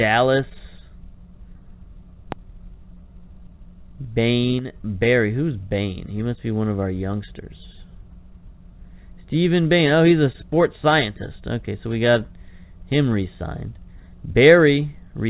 Dallas. Bain Barry. Who's Bain? He must be one of our youngsters. Stephen Bain. Oh, he's a sports scientist. Okay, so we got him re-signed. Barry